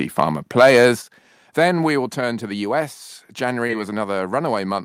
Pharma players. Then we will turn to the US. January was another runaway month